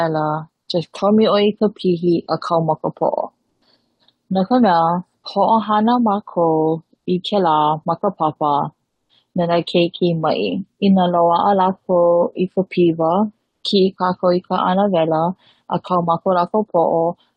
wela kaumi ʻoe i ka pihi a kau ma ka poʻo. no ka mea hoʻohana makou i kela ma ka papa nona keiki maʻi i na loaʻa lakou i ka piwa kiʻi kakou i ka ana wela a kau ma ka lakou poʻo